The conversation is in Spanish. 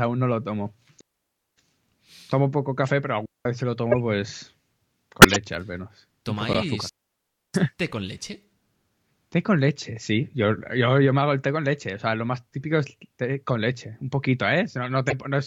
aún no lo tomo. Tomo poco café, pero alguna vez se lo tomo, pues con leche al menos. ¿Tomáis, té con leche? té con leche, sí. Yo, yo, me hago el té con leche. O sea, lo más típico es té con leche. Un poquito, ¿eh? No, es